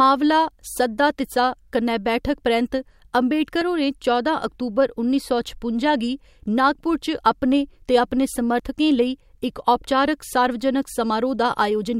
हम्मावला सद्दातिसा कन्नै बैठक परैंत्त, अम्बेडकर होरें चौदां अक्तूबर उन्नी सौ छपुंजा गी नागपुर च अपने ते अपने समर्थकें लेई इक औपचारक सार्वजनक समारोह् दा अयोजन